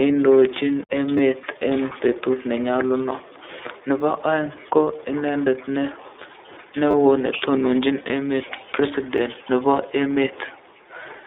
neindochin emet eng betut nenyalunot, nebo aeng ko inendet neo netononchin emet presiden nebo emet,